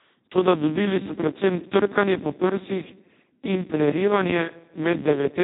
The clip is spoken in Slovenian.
Toda dobili so predvsem trkanje po prsih in prerivanje med